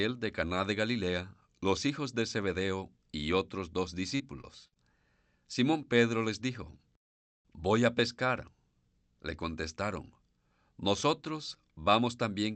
de Caná de Galilea, los hijos de Zebedeo y otros dos discípulos. Simón Pedro les dijo, Voy a pescar. Le contestaron, Nosotros vamos también